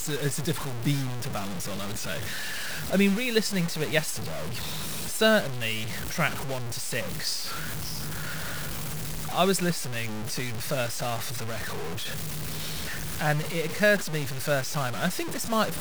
It's a, it's a difficult beam to balance on, I would say. I mean, re listening to it yesterday, certainly track one to six, I was listening to the first half of the record. And it occurred to me for the first time. I think this might have